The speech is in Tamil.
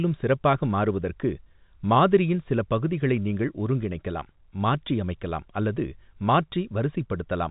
சிறப்பாக மாறுவதற்கு, மாதிரியின் சிலப் பகுதிகளை நீங்கள் ஒருங்கிணைக்கலாம், மாற்றியமைக்கலாம், அல்லது மாற்றி வரிசைப்படுத்தலாம்.